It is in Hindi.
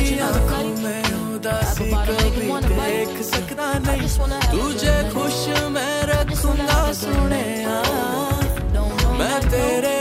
आंखों में उदासी कभी देख सकता नहीं तुझे खुश मैं रखूंगा सुने मैं तेरे